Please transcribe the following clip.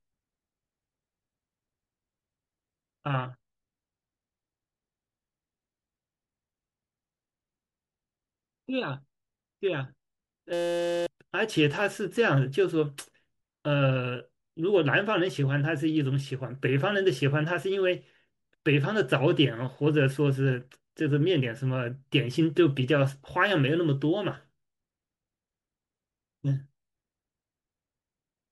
啊。对呀、对啊，而且它是这样的就是说，呃，如果南方人喜欢它是一种喜欢，北方人的喜欢它是因为北方的早点或者说是就是面点什么点心就比较花样没有那么多嘛。嗯，